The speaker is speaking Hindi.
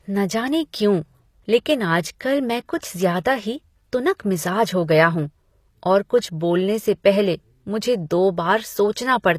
न जाने क्यों, लेकिन आजकल मैं कुछ ज्यादा ही तुनकमिजाज हो गया हूँ और कुछ बोलने से पहले मुझे दो बार सोचना